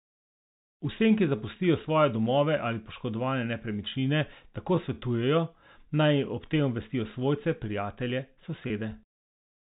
Vsem, ki zapustijo svoje domove ali poškodovane nepremičnine, tako svetujejo, naj o tem obvestijo svojce, prijatelje, sosede.